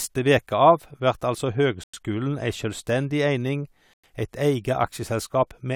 neste veke av vert altså høgskulen ei sjølvstendig eining, eit eige aksjeselskap